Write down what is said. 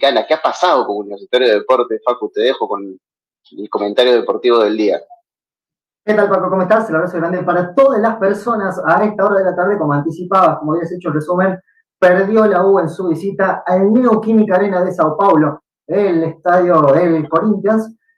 ¿Qué ha pasado con Universitario de Deportes, Facu? Te dejo con el comentario deportivo del día. ¿Qué tal, Paco? ¿Cómo estás? El abrazo grande para todas las personas. A esta hora de la tarde, como anticipabas, como habías hecho el resumen, perdió la U en su visita al Neo Química Arena de Sao Paulo, el estadio del Corinthians